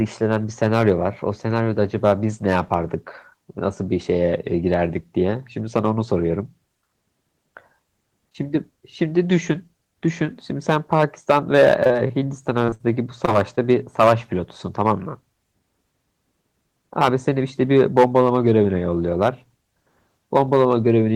de işlenen bir senaryo var. O senaryoda acaba biz ne yapardık? Nasıl bir şeye e, girerdik diye. Şimdi sana onu soruyorum. Şimdi şimdi düşün. Düşün. Şimdi sen Pakistan ve e, Hindistan arasındaki bu savaşta bir savaş pilotusun tamam mı? Abi seni işte bir bombalama görevine yolluyorlar. Bombalama görevini